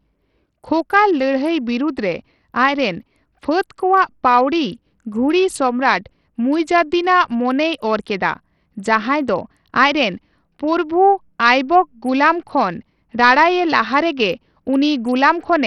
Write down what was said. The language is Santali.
ᱠᱷᱳᱠᱷᱟᱨ ᱞᱟᱹᱲᱦᱟᱹᱭ ᱵᱤᱨᱩᱫᱷᱨᱮ ᱟᱡᱽᱨᱮᱱ ᱯᱷᱟᱹᱫ ᱠᱚᱣᱟᱜ ᱯᱟᱹᱣᱲᱤ ᱜᱷᱩᱨᱤ ᱥᱚᱢᱨᱟᱴ ᱢᱩᱭᱡᱟᱫᱫᱤᱱᱼᱟᱜ ᱢᱚᱱᱮᱭ ᱚᱨ ᱠᱮᱫᱟ, ᱡᱟᱸᱦᱟᱭ ᱫᱚ ᱟᱡᱽᱨᱮᱱ ᱯᱚᱨᱵᱷᱩ ᱟᱭᱵᱚᱠ ᱜᱩᱞᱟᱹᱢ ᱠᱷᱚᱱ ᱨᱟᱲᱟᱭᱮ ᱞᱟᱦᱟᱨᱮᱜᱮ ᱩᱱᱤ ᱜᱩᱞᱟᱹᱢ ᱠᱷᱚᱱᱮ